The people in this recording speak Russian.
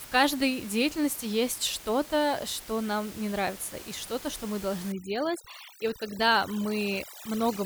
В каждой деятельности есть что-то, что нам не нравится, и что-то, что мы должны делать. И вот когда мы много-много